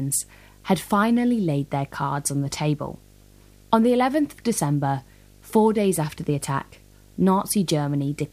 had finally laid their cards on the table. On the 11th of December, four days after the attack, Nazi Germany